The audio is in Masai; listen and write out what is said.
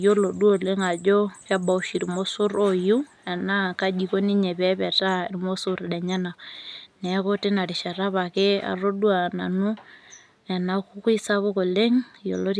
mayiolo duo oleng' ajo kebaaoshi ilmossor oiyiu anaa kaji eiko ninye pepetaa ilmossor lenyena. Neaku tinarishata apake atoduaa nanu ena kukui sapuk oleng' yoloti